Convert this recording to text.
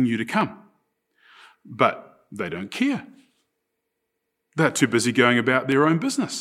you to come. But they don't care. They're too busy going about their own business,